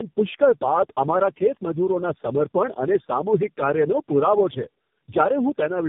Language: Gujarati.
પુષ્કળ પાક અમારા ખેત મજૂરોનાં સમર્પણ અને સામૂહિક કાર્યનો પુરાવો છે. જ્યારે હું તેના